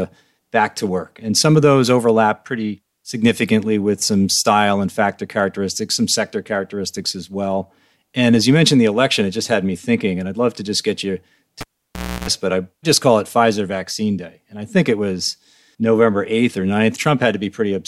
back to work. And some of those overlap pretty significantly with some style and factor characteristics, some sector characteristics as well. And as you mentioned the election, it just had me thinking, and I'd love to just get you to but I just call it Pfizer Vaccine Day. And I think it was November 8th or 9th. Trump had to be pretty